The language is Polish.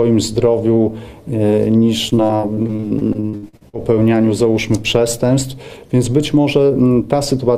zdrowiu niż na mm, popełnianiu, załóżmy, przestępstw, więc być może mm, ta sytuacja